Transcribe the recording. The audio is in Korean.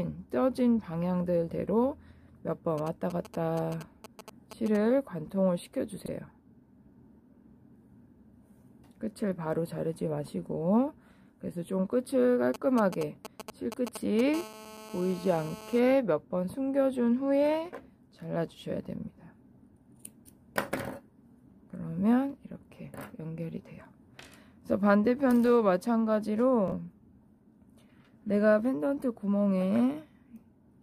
떠진 방향들대로 몇 번 왔다 갔다 실을 관통을 시켜주세요. 끝을 바로 자르지 마시고 그래서 좀 끝을 깔끔하게 실끝이 보이지 않게 몇 번 숨겨준 후에 잘라주셔야 됩니다. 그러면 이렇게 연결이 돼요. 그래서 반대편도 마찬가지로 내가 펜던트 구멍에